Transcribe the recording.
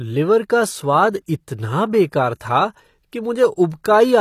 liver का स्वाद इतना बेकार था कि मुझे उबकाई